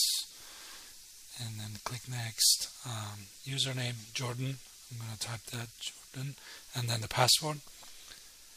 and then click next um, username Jordan I'm going to type that Jordan and then the password